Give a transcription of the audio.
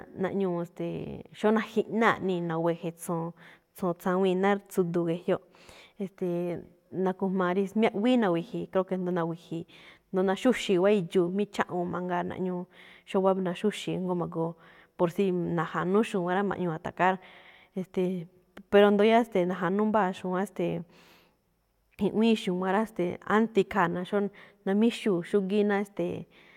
naꞌñuu̱, ste̱e̱, xóo najiꞌnáa̱ ꞌnii̱, na̱we̱je̱ tso̱o̱n, tso̱o̱n tsa̱wii̱n ná tsu̱du̱u̱ ge̱jyoꞌ, e̱ste̱e̱, nakujma rí miéꞌ, buína̱ wi̱ji̱i̱, creo que jndo na̱wi̱ji̱i̱, jndo naxúxi̱i̱ wáa idxu̱u̱, mí cháꞌwuu̱n mangaa naꞌñuu xóo wáa má naxúxi̱i̱ jngóo ma̱goo, por si na̱ja̱nú xu̱wán rá, ma̱ꞌñuu̱ atacar, e̱ste̱e̱. Pero jndo yáá, ste̱e̱, na̱ja̱nú mbáa xu̱wán ste̱e̱, i̱ꞌwíin xu̱wán rá, ste̱e̱, ante ikhaa̱ na- xóo namíxuu̱ xúgíí náa, ste̱e̱,